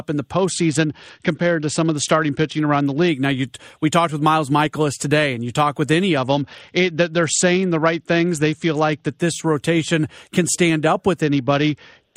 in the postseason compared to some of the starting pitching around the league. Now, you, we talked with Miles Mikolas today, and you talk with any of them it, that they're saying the right things. They feel like that this rotation can stand up with anybody.